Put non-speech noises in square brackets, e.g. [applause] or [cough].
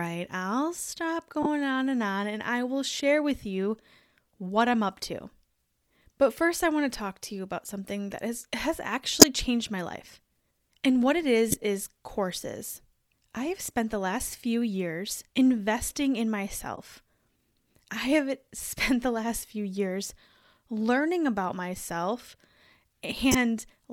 right, I'll stop going on and on and I will share with you what I'm up to. But first, I want to talk to you about something that has, has actually changed my life. And what it is, is courses. I have spent the last few years investing in myself. I have [laughs] spent the last few years learning about myself and